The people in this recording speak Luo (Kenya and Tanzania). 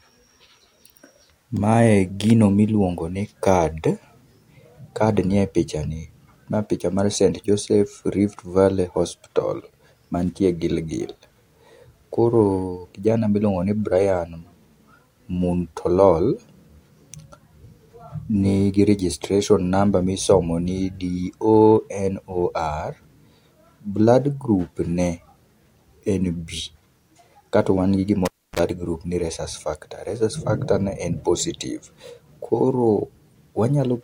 Ma e gino miluongo ni card. Card ni e pichani. Ma picha mar [Saint Joseph Rift valley hospital ma nitie Gilgil koro kijana miluongo ni Brian Montolol ni gi registartion number mi isomo ni donor. Blood group ne en B ka to wan gi gimoro blood group ni Rhesus factor rhesus factor ne en positive koro wanyalo